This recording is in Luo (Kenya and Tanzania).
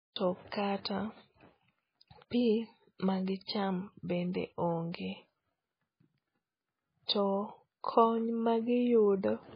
kata pi magicham bende onge. To kony magiyudo